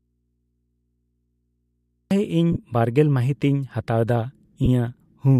ᱛᱟᱞᱦᱮ ᱤᱧ ᱵᱟᱨᱜᱮᱞ ᱢᱟᱦᱤᱛ ᱤᱧ ᱦᱟᱛᱟᱣᱫᱟ ᱤᱭᱟᱹ᱾ ᱦᱩᱸ